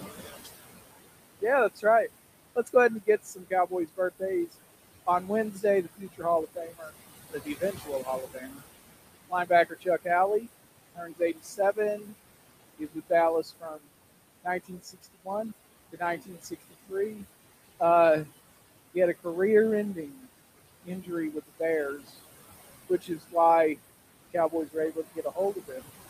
our guys. Yeah, that's right. Let's go ahead and get some Cowboys birthdays on Wednesday. The future Hall of Famer or the eventual Hall of Famer, linebacker Chuck Howley turns 87. He was with Dallas from 1961 to 1963. Uh, he had a career ending injury with the Bears, which is why the Cowboys were able to get a hold of him.